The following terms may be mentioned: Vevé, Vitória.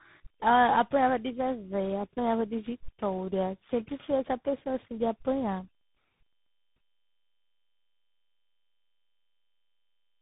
a- apanhava de Vevé, apanhava de Vitória. Sempre fui essa pessoa assim de apanhar.